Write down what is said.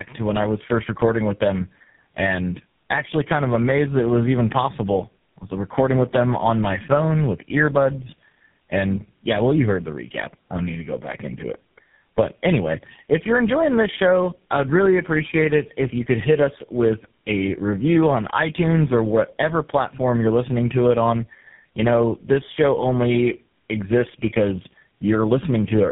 to when I was first recording with them and actually kind of amazed that it was even possible. I was recording with them on my phone with earbuds and yeah, well you heard the recap. I don't need to go back into it. But anyway, if you're enjoying this show, I would really appreciate it if you could hit us with a review on iTunes or whatever platform you're listening to it on. You know, this show only exists because you're listening to it